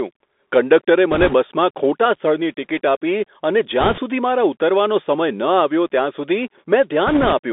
કંડક્ટરે મને બસમાં ખોટા સ્થળની ટિકિટ આપી, અને જ્યાં સુધી મારા ઉતરવાનો સમય ન આવ્યો ત્યાં સુધી મેં ધ્યાન ન આપ્યું!